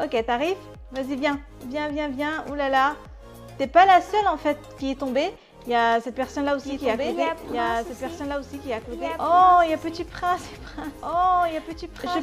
Ok, t'arrives Vas-y, viens Viens, viens, viens Ouh là là T'es pas la seule, en fait, qui est tombée. Il y a cette personne-là aussi qui est à côté. Il y a Prince aussi. Oh, il y a Petit Prince et Prince. Je